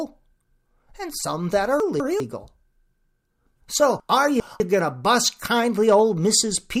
and some that are illegal. So, are you going to bust kindly old Mrs.